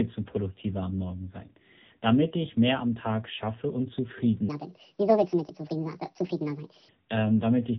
willst du produktiver am Morgen sein? damit ich mehr am Tag schaffe und zufriedener bin. Wieso willst du mit dir zufriedener sein? Ähm, damit ich